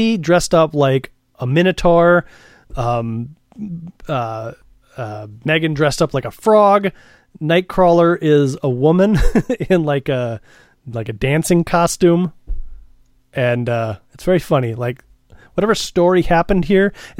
dressed up like a Minotaur, um, uh, uh, Meggan dressed up like a frog, Nightcrawler is a woman in like a like a dancing costume, and uh, it's very funny. Like whatever story happened here,